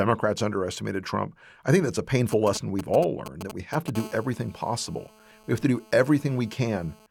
Democrats underestimated Trump. I think that's a painful lesson we've all learned that we have to do everything possible. We have to do everything we can